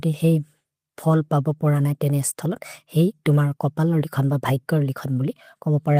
जोदि हेइ भोल् बबो पोर न तेने श्थोलो, हेइ तुमर् कपल् लो लिखन् ब भैकर् लिखन् बोलि, कोमो पर